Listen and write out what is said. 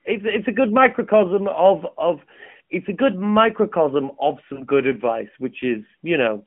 it's it's a good microcosm of of it's a good microcosm of some good advice, which is, you know,